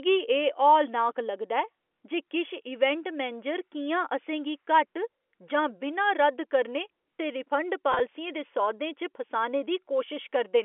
मिगी एह् हौलनाक लगदा ऐ जे किश इवेंट मैनेजर कि'यां असें गी घट्ट जां बिना रद्द करने ते रिफंड पालसियें दे सौदें च फसाने दी कोशश करदे